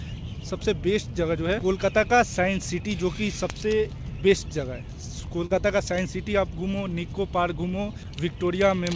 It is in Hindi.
सबसे बेस्ट जगह जो है कोलकाता का साइंस सिटी जो कि सबसे बेस्ट जगह है कोलकाता का साइंस सिटी आप घूमो निको पार्क घूमो विक्टोरिया